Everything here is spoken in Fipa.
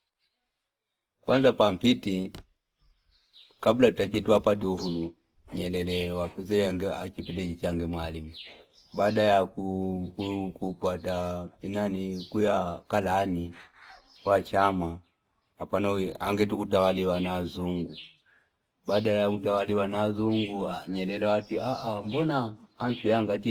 kwanza pampiti kabla tutataka twapata uhuru Nyerere wapelnga enge achili amwalimu baada ya ku- ku- kupata nani kuya kala ni wa chama apano enge tukatawaliwa na zungu baada ya kutawaliwa na zungu Nyerere watiaa mbona atiangati